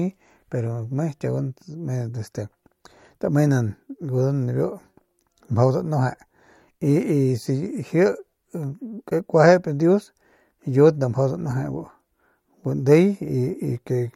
pero me kiaguan tamenan este tamenan este ngudan mjau danueje y y si jie kakuajayp dius yut nda mjau danueje bu ndiy y